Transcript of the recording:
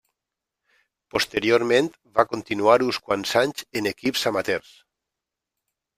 Posteriorment va continuar uns quants anys en equips amateurs.